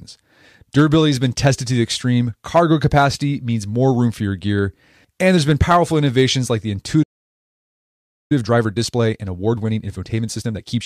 Durability has been tested to the extreme, cargo capacity means more room for your gear, and there's been powerful innovations like the intuitive driver display and award winning infotainment system that keeps